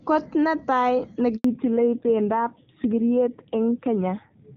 Kot netai nekitilei pendo ap sigiryet eng Kenya